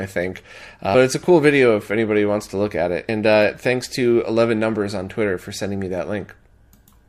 I think. Um, but it's a cool video if anybody wants to look at it. And uh, thanks to Eleven Numbers on Twitter for sending me that link.